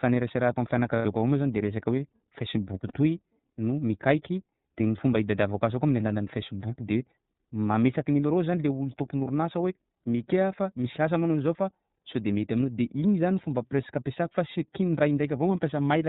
ifaneraserako am'fianakaviako avao moa zany de resaka hoe facebook toy no mikaiky de gny fomba itadiavako asa koa amin'ny facebook de mametsaky numéro zany le olo tompon'orinasa hoe mikeha fa misy asa manao an'zao fa sao de mety aminao de igny zany fomba presque ampiasako fa s- kindraindraiky avao mampiasa mailaka